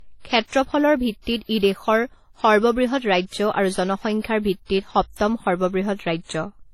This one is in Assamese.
ক্ষেত্ৰফলৰ ভিত্তিত ই দেশৰ সৰ্ববৃহৎ ৰাজ্য আৰু জনসংখ্যাৰ ভিত্তিত সপ্তম সৰ্ববৃহৎ ৰাজ্য।